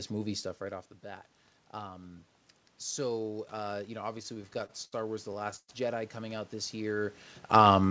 movie stuff right off the bat. Um, so uh, you know, obviously we've got Star Wars: The Last Jedi coming out this year. Um,